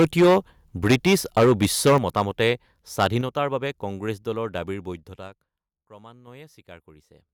ভাৰতীয়, ব্ৰিটিছ আৰু বিশ্বৰ মতামতে স্বাধীনতাৰ বাবে কংগ্ৰেছ দলৰ দাবীৰ বৈধতাক ক্ৰমান্বয়ে স্বীকাৰ কৰিছে।